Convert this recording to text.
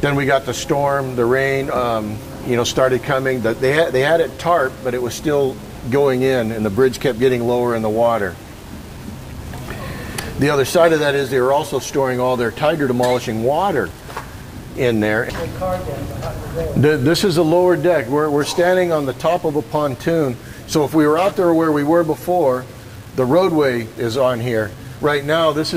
then we got the storm, the rain, um, you know, started coming. The, they had, they had it tarp, but it was still going in, and the bridge kept getting lower in the water. The other side of that is they were also storing all their hydro demolishing water in there. The, this is the lower deck. We're, we're standing on the top of a pontoon. So if we were out there where we were before, the roadway is on here. Right now, this